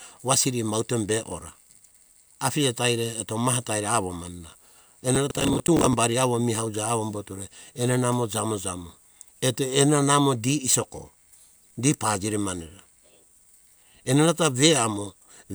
wasiri maute be ora afija taire eto maha taire awomanda. Enanatai amo tunga humbai awo miuja avomboto enanatai amo mireri jamojamo eto enana amo di isoko eto di pajire mane enana ta ve amo